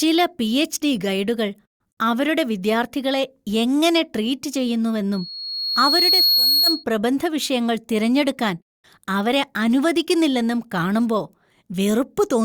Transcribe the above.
ചില പി.എച്ച്.ഡി. ഗൈഡുകൾ അവരുടെ വിദ്യാർത്ഥികളെ എങ്ങനെ ട്രീറ്റ് ചെയ്യുന്നുവെന്നും, അവരുടെ സ്വന്തം പ്രബന്ധ വിഷയങ്ങൾ തിരഞ്ഞെടുക്കാൻ അവരെ അനുവദിക്കുന്നില്ലെന്നും കാണുമ്പോ വെറുപ്പ്